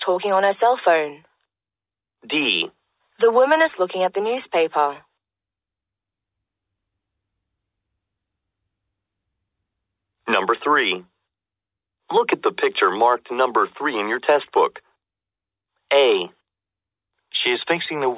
talking on her cell phone. D. The woman is looking at the newspaper. Number 3. Look at the picture marked number 3 in your test book. A. She is fixing the